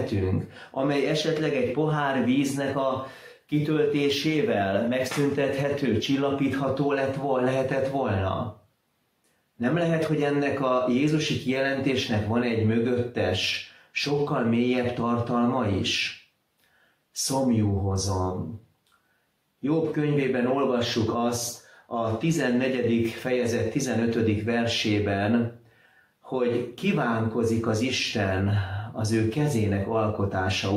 amely esetleg egy pohár víznek a kitöltésével megszüntethető, csillapítható lett volna, lehetett volna. Nem lehet, hogy ennek a Jézusi kijelentésnek van egy mögöttes, sokkal mélyebb tartalma is. Szomjúhozom. Jobb könyvében olvassuk azt a 14. fejezet 15. versében, hogy kívánkozik az Isten az ő kezének alkotása